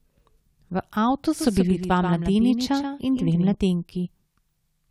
V avtu so bili dva mladeniča in dve mladenki.